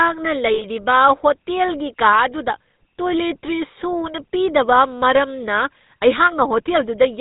ꯑꯩꯍꯥꯛꯅ ꯂꯩꯔꯤꯕ ꯍꯣꯇꯦꯜꯒꯤ ꯀꯥ ꯑꯗꯨꯗ ꯇꯣꯏꯂꯦꯇ꯭ꯔꯤꯁ ꯁꯨꯅ ꯄꯤꯗꯕ ꯃꯔꯝꯅ ꯑꯩꯍꯥꯛꯅ ꯍꯣꯇꯦꯜꯗꯨꯗ